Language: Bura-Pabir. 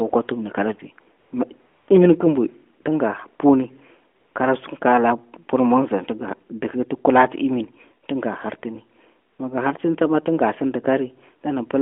vo kwa tuhumni kara vi mi imini kin mbwi tin nga puni kara sinkala mpur mwomzan tinga dihhi ti kulahti imini, tin nga har tani, mi gi hartini tsama tin gasi ndikari nda na pila